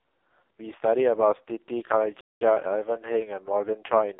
We studied about Siti Khalijah Ivan Heng and Morgan Chua in